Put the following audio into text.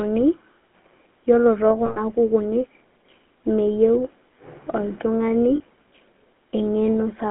yiolo too kuna kukuni, meyou oltung'ani eng'eno